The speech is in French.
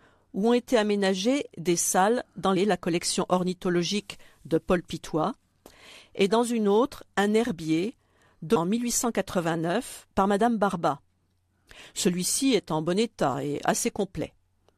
où ont été aménagées des salles dans la collection ornithologique de Paul Pitois, et dans une autre, un herbier, donné en 1889 par Madame Barba. Celui-ci est en bon état et assez complet.